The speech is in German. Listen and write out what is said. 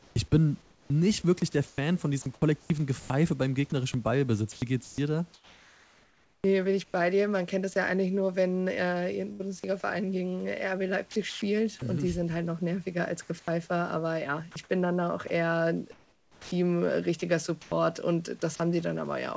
ich bin nicht wirklich der Fan von diesem kollektiven Gepfeife beim gegnerischen Ballbesitz. Wie geht's dir da? Nee, bin ich bei dir. Man kennt das ja eigentlich nur, wenn äh, irgendein Bundesliga-Verein gegen RB Leipzig spielt. Und die sind halt noch nerviger als Gepfeifer. Aber ja, ich bin dann auch eher Team äh, richtiger Support und das haben die dann aber ja